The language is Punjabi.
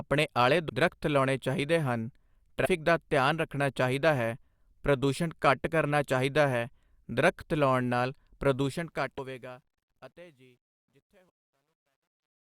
ਆਪਣੇ ਆਲ਼ੇ ਦਰੱਖਤ ਲਾਉਣੇ ਚਾਹੀਦੇ ਹਨ ਟ੍ਰੈਫਿਕ ਦਾ ਧਿਆਨ ਰੱਖਣਾ ਚਾਹੀਦਾ ਹੈ ਪ੍ਰਦੂਸ਼ਣ ਘੱਟ ਕਰਨਾ ਚਾਹੀਦਾ ਹੈ ਦਰੱਖਤ ਲਾਉਣ ਨਾਲ ਪ੍ਰਦੂਸ਼ਣ ਘੱਟ ਹੋਵੇਗਾ ਅਤੇ ਜਿ ਜਿੱਥੇ ਸਾਨੂੰ ਪੈਦਲ ਤੁਰ ਕੇ